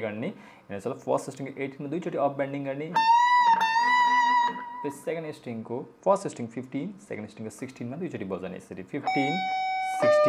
गर्ने यिनीहरू फर्स्ट स्ट्रिङको एटिनमा दुईचोटि अप ब्यान्डिङ गर्ने त्यो सेकेन्ड स्ट्रिङको फर्स्ट स्ट्रिङ फिफ्टिन सेकेन्ड स्ट्रिङको सिक्सटिनमा दुईचोटि बजाउने यसरी फिफ्टिन सिक्सटिन